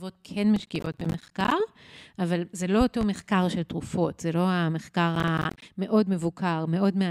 כן משקיעות במחקר, אבל זה לא אותו מחקר של תרופות, זה לא המחקר המאוד מבוקר, מאוד